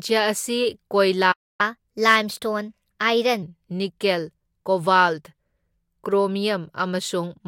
ꯑꯁꯤ ꯀꯣꯏꯂꯥ, limestone, iron, nickel, cobalt, chromium ꯑꯃꯁꯨꯡ